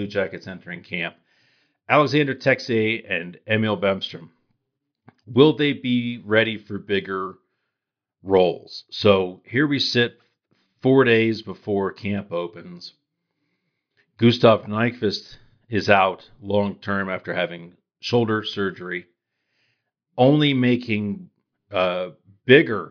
Jackets entering camp: Alexander Texier and Emil Bemstrom. Will they be ready for bigger roles? So here we sit, four days before camp opens. Gustav Nyquist is out long term after having shoulder surgery only making uh, bigger,